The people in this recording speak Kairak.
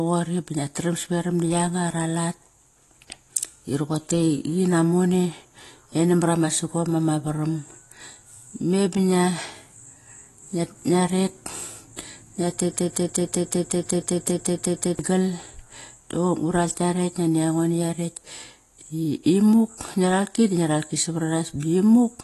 toqori ba ngia traram saveram na yanga ara lat. Rotei qin namone, en namar ama sagom ama varam. Me ba ngia rat ngiat tet saraktigal o ngu ral kiarekt nani ango na yarekt. Imuk, ngia ralki da ngia ralki savar anas bimuk